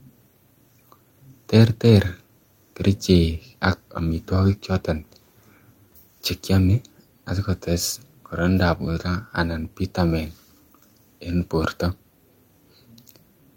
terter kerichek ak amitwogik Che kiome ak kotes kororonindo ab borto anan pitamin